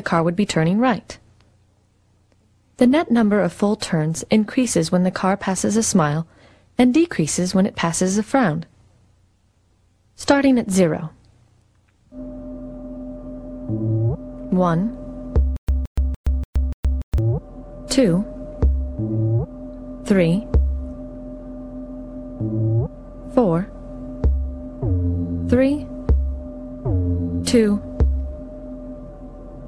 car would be turning right. The net number of full turns increases when the car passes a smile and decreases when it passes a frown. Starting at zero. One, two,